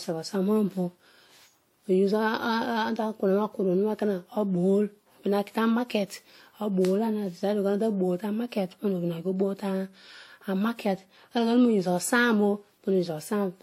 oseghe osaam tue aseghe mokuru obho abol bhanu ghita doweet molo anaseghe mo kpoki angbool pana